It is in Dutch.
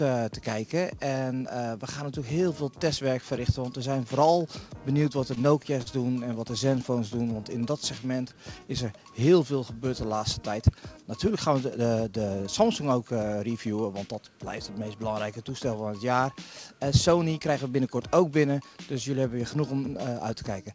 eh, te kijken. En eh, we gaan natuurlijk heel veel testwerk verrichten. Want we zijn vooral benieuwd wat de Nokia's doen en wat de Zenfones doen. Want in dat segment is er heel veel gebeurd de laatste tijd. Natuurlijk gaan we de, de, Samsung ook eh, reviewen, want dat blijft het meest belangrijke toestel van het jaar. En Sony krijgen we binnenkort ook binnen, dus jullie hebben weer genoeg om uit te kijken.